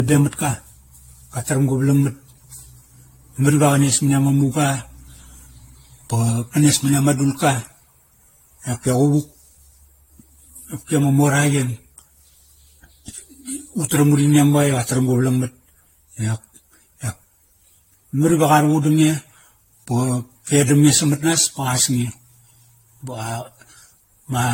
matka. Ka taram ga valangmat. Memar iva qa nes mani ama muga. Ba qa, qanes mani ama dulka. Yak e quvuk, qopki ama mor a qeng. Utaram uring neng maqa i qataram ga valangmat. memar iva qa ruqudam nge. Ba qa, qedamnge samat nas ba qas nge. Ba qa, ma,